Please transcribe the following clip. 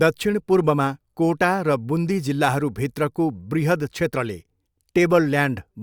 दक्षिणपूर्वमा, कोटा र बुन्दी जिल्लाहरूभित्रको बृहद् क्षेत्रले टेबलल्यान्ड